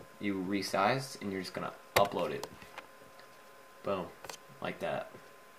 you resized, and you're just gonna upload it. Boom like that.